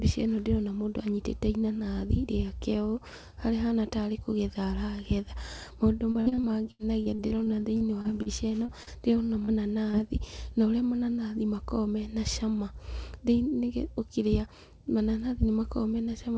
mbica ĩno ndĩrona mũndũ anyitĩte inanathi rĩake ũũ, harĩa ahana tarĩ kũgetha aragetha. Maũndũ marĩa mangenagia ndĩrona thĩiniĩ wa mbica ĩno, ndĩrona mananathi na ũrĩa mananathi makoragwo mena cama ũkĩrĩa. Mananathi nĩmakoragwo mena cama